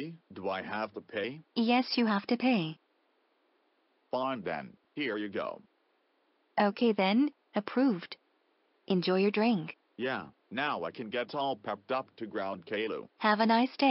Do I have to pay? Yes, you have to pay. Fine then, here you go. Okay then, approved. Enjoy your drink. Yeah, now I can get all pepped up to ground Caillou. Have a nice